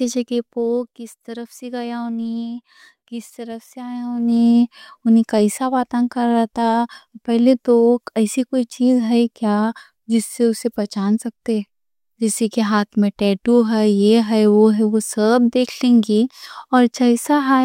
سی جگہ، کس طرف سے گیا ہونی، کس طرف سے آیا ہونی، ہونی کیسا باتاں کر رہا تھا۔ پہلے تو، ایسی کوئی چیز ہے کیا جس سے اسے پہچان سکتے، جسے کے ہاتھ میں ٹیٹو ہے، یہ ہے، وہ ہے، وہ سب دیکھ لوں گی اور چیسا ہے